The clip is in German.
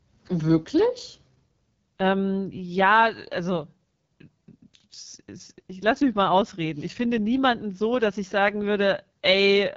Wirklich? Ähm, ja, also ich lasse mich mal ausreden. Ich finde niemanden so, dass ich sagen würde, ey,